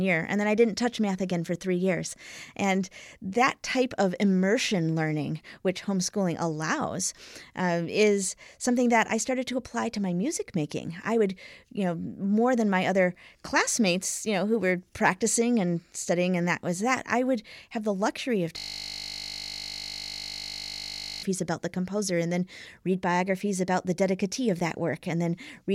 year, and then I didn't touch math again for three years. And that type of immersion learning, which homeschooling allows, uh, is something that I started to apply to my music making. I would, you know, more than my other classmates, you know, who were practicing and studying, and that was that, I would have the luck luxury of biographies about the composer and then read biographies about the dedicatee of that work and then read